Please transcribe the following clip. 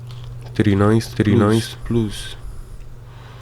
Trinajst plus.